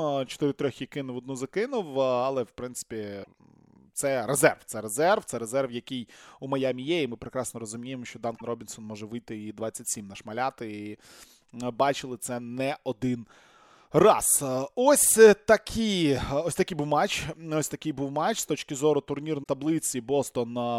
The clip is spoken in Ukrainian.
4 трьохи кинув, одну закинув, але в принципі. Це резерв, це резерв, це резерв, який у Майамі є. І ми прекрасно розуміємо, що Данкан Робінсон може вийти і 27 нашмаляти. І бачили це не один Раз, ось такі, ось такий був матч. Ось такий був матч з точки зору турнірної таблиці. Бостон у